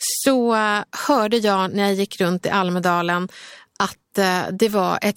så eh, hörde jag när jag gick runt i Almedalen att eh, det var ett